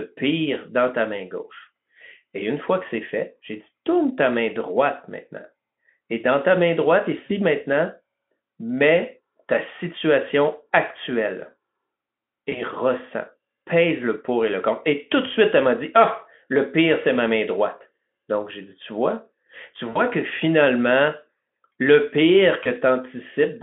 pire dans ta main gauche. Et une fois que c'est fait, j'ai dit tourne ta main droite maintenant. Et dans ta main droite, ici maintenant, mets ta situation actuelle ressent, pèse le pour et le contre. Et tout de suite, elle m'a dit, ah, le pire, c'est ma main droite. Donc, j'ai dit, tu vois, tu vois que finalement, le pire que tu anticipes